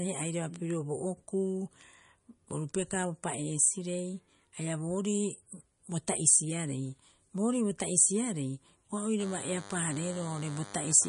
airaba pirio bo okuu oru pekaa bo paa'eesirei haia boorii bo ta'isiarei. Boorii bo ta'isisrei ua oiraba eapaa- haareeroo oo'ore bo ta'isi